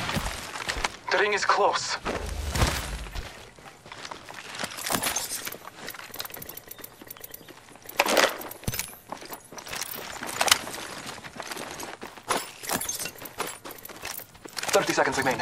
close. Thirty seconds remain.